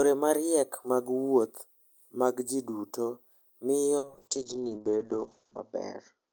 mariek mag wuoth mag ji duto miyo tijni bedo maber.